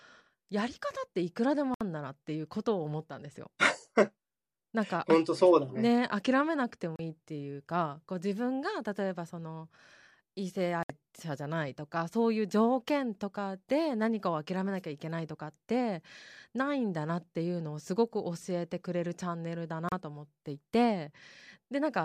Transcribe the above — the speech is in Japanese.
やり方っていくらでもあんだなっていうことを思ったんですよ。なんか本当そうだね、ね、諦めなくてもいいっていうかこう自分が例えばその異性愛者じゃないとかそういう条件とかで何かを諦めなきゃいけないとかってないんだなっていうのをすごく教えてくれるチャンネルだなと思っていてでなんか